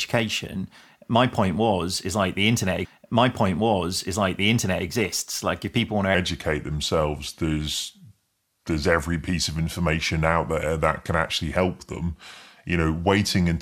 education. My point was, is like the internet exists. Like if people want to educate themselves, there's there's every piece of information out there that can actually help them. You know, waiting